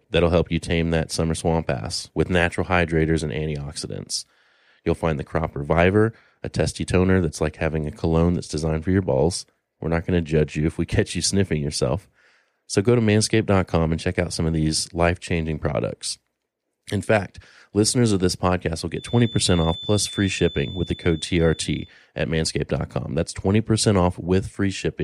that'll help you tame that summer swamp ass with natural hydrators and antioxidants. You'll find the crop reviver, a testy toner that's like having a cologne that's designed for your balls. We're not going to judge you if we catch you sniffing yourself. So go to manscaped.com and check out some of these life changing products. In fact, listeners of this podcast will get 20% off plus free shipping with the code TRT at manscaped.com. That's 20% off with free shipping